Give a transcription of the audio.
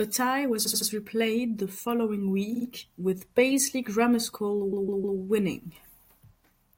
The tie was replayed the following week with Paisley Grammar School winning.